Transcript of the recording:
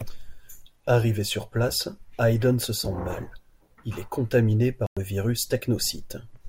Arrivé sur place Hayden se sent mal, il est contaminé par le virus technocyte.